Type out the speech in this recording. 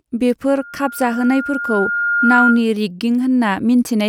बेफोर खाबजाहोनायफोरखौ नाउनि रिग्गिं होन्ना मिन्थिनाय